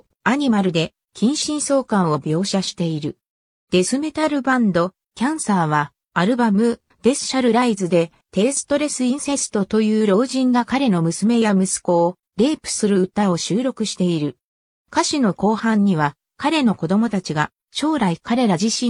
アニマルで、近親相関を描写している。デスメタルバンド、キャンサーは、アルバム、デスシャルライズで、テイストレスインセストという老人が彼の娘や息子を、レイプする歌を収録している。歌詞の後半には、彼の子供たちが、将来彼ら自身